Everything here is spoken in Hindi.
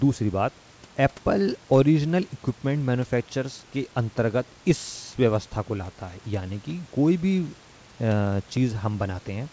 दूसरी बात एप्पल ओरिजिनल इक्विपमेंट मैन्युफैक्चरर्स के अंतर्गत इस व्यवस्था को लाता है यानी कि कोई भी चीज़ हम बनाते हैं